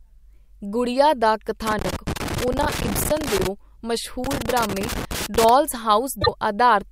ਗੁੜੀਆ ਦਾ ਕਥਾਨਕ ਉਹਨਾਂ ਇਬਸਨ ਦਿਓ ਮਸ਼ਹੂਰ ਡਰਾਮੇ, ਡਾਲਸ ਹਾਊਸ ਆਧਾਰ